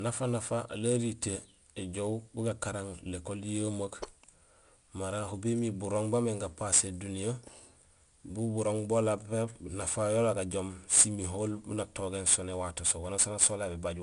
Nafanafa alé haritee éjoow bu gakarang l'école yemeek mara ho bémiir burooŋ baamé gapasé duniya bun burooŋ bola pépé, nafa yola gajoom simihool miin atogéén so nawato so wanusaan waan asolahé bébaaj